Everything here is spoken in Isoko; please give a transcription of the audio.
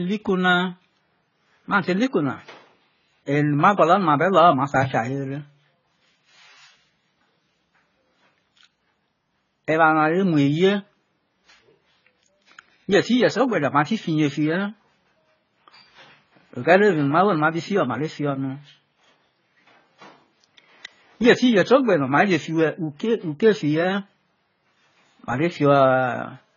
le̠ iku na ma ti le iku na ino a gwo̠lo̠ no̠ me te lo̠ho̠ ma sai fia ye̠ ere eware na re muo eye oje ti ye te egbe jo̠ mare ti fio iye fiye oghe̠re̠ eri no̠ ma wo no̠ a bi fiho̠ mare fiho̠ no uje ti ye te egbe jo̠ no mare ti fi uke fiye mare fio̠